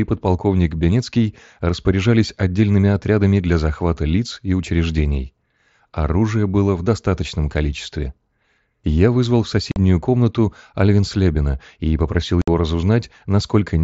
и подполковник Бенецкий распоряжались отдельными отрядами для захвата лиц и учреждений. Оружие было в достаточном количестве. Я вызвал в соседнюю комнату Альвин Слебина и попросил его разузнать, насколько